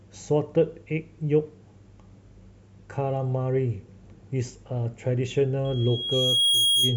Salted Egg Yolk Calamari is a traditional local cuisine